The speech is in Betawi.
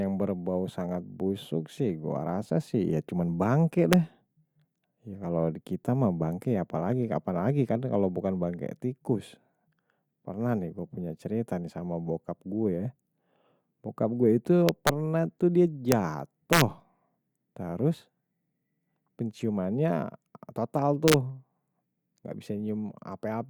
yang berbau sangat busuk sih, gue rasa sih ya cuma bangke deh. Kalau kita mah bangke, apa lagi kapan lagi kan kalau bukan bangke, tikus. Pernah nih, gue punya cerita nih sama bokap gue ya. Bokap gue itu pernah tuh dia jatoh. Terus, penciumannya total tuh. Gak bisa nyium apa-apa